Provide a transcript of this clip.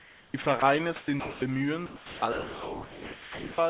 Die Vereine sind bemühen Vielfalt